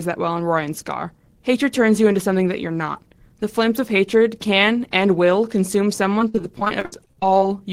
that well in Roy and Scar. Hatred turns you into something that you're not. The flames of hatred can and will consume someone to the point of it's all you